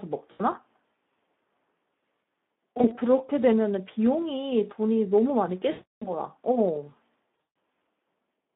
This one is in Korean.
먹잖아? 어, 그렇게 되면은 비용이 돈이 너무 많이 깨지는 거야. 어.